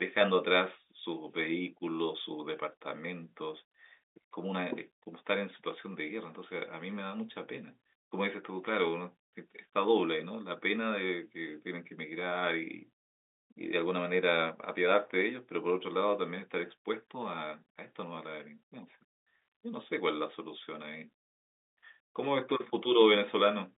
dejando atrás sus vehículos, sus departamentos, es como una, es como estar en situación de guerra, entonces a mí me da mucha pena. Como dices tú, claro, uno te- te- está doble, ¿no? La pena de que tienen que emigrar y, y de alguna manera apiadarte de ellos, pero por otro lado también estar expuesto a, a esto, ¿no? A la delincuencia. Yo no sé cuál es la solución ahí. ¿Cómo ves tú el futuro venezolano?